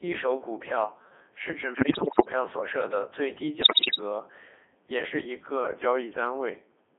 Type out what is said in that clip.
一手股票，是指每种股票所设的最低交易额，也是一个交易单位。